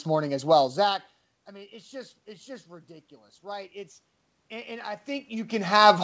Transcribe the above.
morning as well. Zach, I mean, it's just it's just ridiculous, right? It's and, and I think you can have